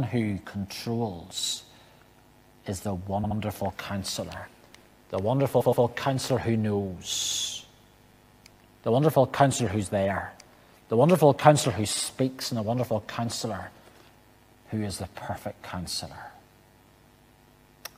who controls, is the wonderful counselor. The wonderful counselor who knows, the wonderful counselor who's there, the wonderful counselor who speaks, and the wonderful counselor who is the perfect counselor